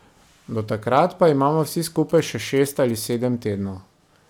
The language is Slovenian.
Do takrat pa imamo vsi skupaj še šest ali sedem tednov.